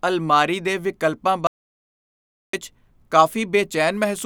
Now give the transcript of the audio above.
ਅਲਮਾਰੀ ਦੇ ਵਿਕਲਪਾਂ ਬਾਰੇ ਵਿੱਚ ਕਾਫ਼ੀ ਬੇਚੈਨ ਮਹਿਸੂਸ